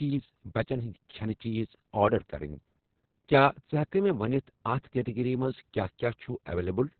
Cookies, بَچن ہِنٛدؠ کھٮ۪نہ چیٖز آرڈر کرٕنۍ، کیٛاہ ژٕ ہٮ۪کہٕ مےٚ ونِتھ اَتھ کیٹگری منٛز کیٛاہ کیٛاہ چھ اویلیبل۔